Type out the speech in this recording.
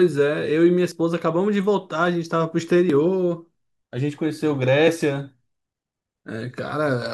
Pois é, eu e minha esposa acabamos de voltar, a gente tava pro exterior, a gente conheceu Grécia. É, cara,